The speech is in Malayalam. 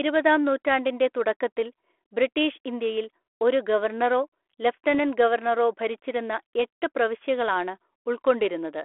ഇരുപതാം നൂറ്റാണ്ടിന്റെ തുടക്കത്തിൽ, ബ്രിട്ടീഷ് ഇന്ത്യയിൽ ഒരു ഗവർണറോ ലഫ്റ്റനന്റ് ഗവർണറോ ഭരിച്ചിരുന്ന എട്ട് പ്രവിശ്യകളാണ് ഉൾക്കൊണ്ടിരുന്നത്.